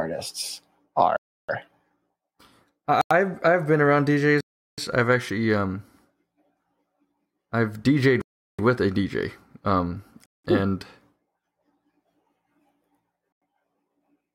artists are. I've I've been around DJs. I've actually um I've DJ'd with a DJ. Um hmm. and